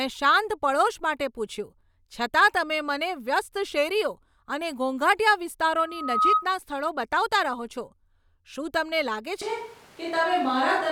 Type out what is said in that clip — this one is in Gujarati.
મેં શાંત પડોશ માટે પૂછ્યું, છતાં તમે મને વ્યસ્ત શેરીઓ અને ઘોંઘાટીયા વિસ્તારોની નજીકના સ્થળો બતાવતા રહો છો. શું તમને લાગે છે કે તમે મારા